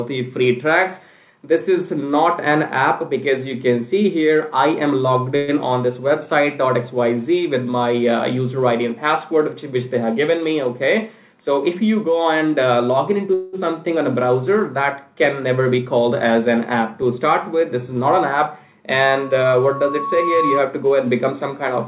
royalty-free tracks. This is not an app because you can see here I am logged in on this website.xyz with my uh, user ID and password which, which they have given me, okay? So if you go and uh, log in into something on a browser, that can never be called as an app. To start with, this is not an app. And uh, what does it say here? You have to go and become some kind of